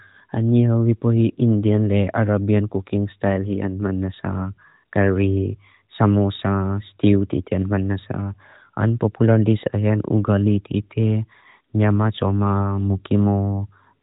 A ni hauwi puhi indian le arabian cooking style hi an man nasa. Kari, samosa, stew titi an man nasa. An populan lisa hian ugali titi. Nya ma cho ma mukimo